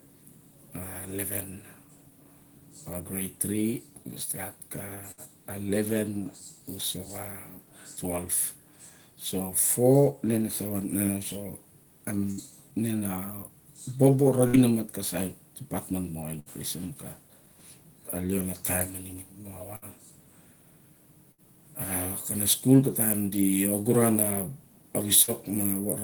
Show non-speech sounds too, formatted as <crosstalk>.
eleven. a grade three a stat ka eleven uso xa twelve so four a nine ne sa nan <unintelligible> em ine na bobo raxin omat, ka sait gavman moxa kana skul ka taim di oguran a visok mara